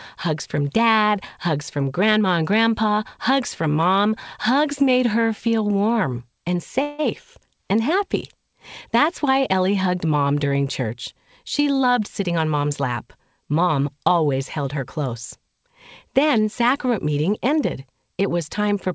Hugs from dad, hugs from grandma and grandpa, hugs from mom. Hugs made her feel warm and safe and happy. That's why Ellie hugged mom during church. She loved sitting on mom's lap. Mom always held her close. Then sacrament meeting ended. It was time for